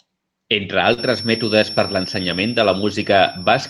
Entre altres mètodes per l'ensenyament de la música va escriure